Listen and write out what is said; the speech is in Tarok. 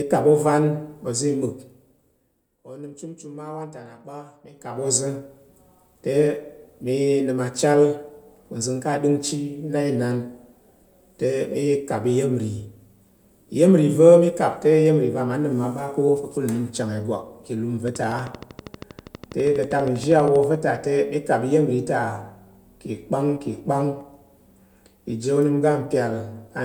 kap ovan oza̱ mi onəm chumchum ma wantana kpa mi kap oza̱ te mi nəm a chənzəng ka dəngchi mi na inan te mi kap iya̱m nri iya̱m nri va̱ mi kap iya̱m ri iya̱m uri va̱ mi kap te iya̱m uri va ma nəm ma ɓa ko ka̱kul nəm nchang ìgwak ka̱ ilum va̱ ta- a te ka̱ atak nza̱ awop va̱ ta te mi kap iya̱m ri vata ka̱ pwa ka̱ pwan iji onəm oga mpyal ga